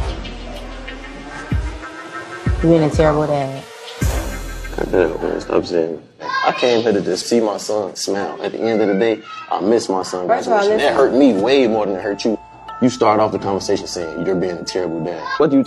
you are been a terrible dad. I've Stop saying I came here to just see my son smile. At the end of the day, I miss my son. First of all, that hurt me way more than it hurt you. You start off the conversation saying you're being a terrible dad. What are you